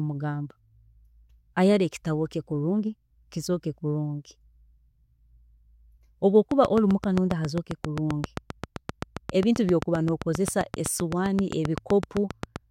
kumugamba ayare kulungi ekitabu kye kulungi, kizooke kulungi, obu okuba ori muka noyenda hazooke kulung, ebintu ebi okuba nokozesa nkesahaani, ebikopo,